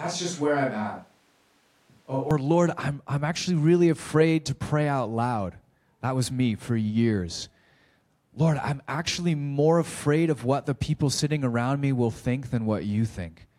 that's just where I'm at. Or, or Lord, I'm, I'm actually really afraid to pray out loud. That was me for years. Lord, I'm actually more afraid of what the people sitting around me will think than what you think.